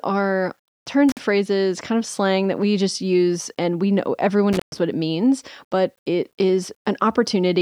are turns phrases, kind of slang that we just use and we know everyone what it means, but it is an opportunity